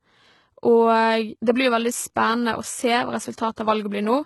Og det blir jo veldig spennende å se hva resultatet av valget blir nå.